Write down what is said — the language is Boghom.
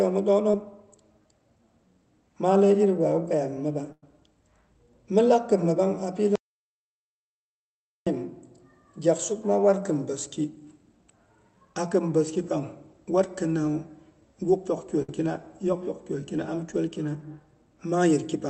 keiyong? Mi ɗongɗong? Maa lei irigwawu koya mi maba. Milak gin mabang api nyim. Gyaksuk maa war akin boski, akin boskipang wat kinawu, guk pyok kyokina, yok pyok kyolkina am kyolkina, mang yirki pang